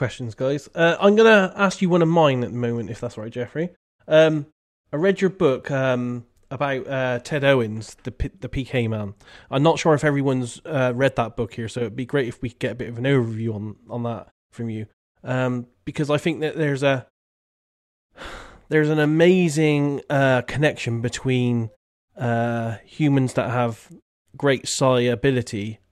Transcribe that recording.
questions, guys. Uh, I'm going to ask you one of mine at the moment, if that's right, Jeffrey. Um, I read your book um, about uh, Ted Owens, the P- the PK man. I'm not sure if everyone's uh, read that book here, so it'd be great if we could get a bit of an overview on on that from you, um, because I think that there's a there's an amazing uh, connection between uh, humans that have great psi ability